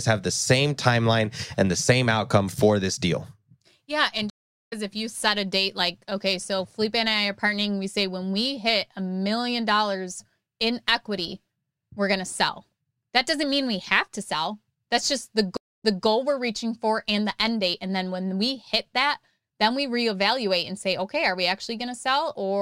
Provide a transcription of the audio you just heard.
have the same timeline and the same outcome for this deal yeah, and because if you set a date like, okay, so Felipe and I are partnering, we say when we hit a million dollars in equity, we're going to sell. That doesn't mean we have to sell. That's just the goal we're reaching for and the end date. And then when we hit that, then we reevaluate and say, okay, are we actually going to sell or